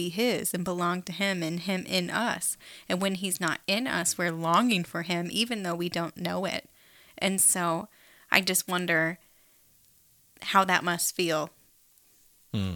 his and belong to him and him in us and when he's not in us we're longing for him even though we don't know it and so i just wonder how that must feel mm.